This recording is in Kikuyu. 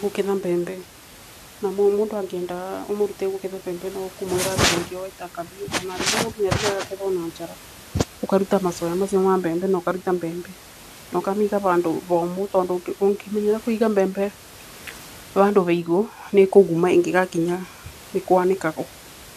nĩkũgetha mbembe, na mũndũ angĩenda ũmũrutĩre kũgetha mbembe no kũmwĩra ningĩ oke na kahiũ ona mũndũ noakethe na njara ũkaruta macoya macio ma mbembe na ũkaruta mbembe na ũkamiga handũ homũ tondũ ũkĩmenyeria kũiga mbembe handũ haigũ nĩkũguma ĩngĩgakinya nĩkwanĩkaguo,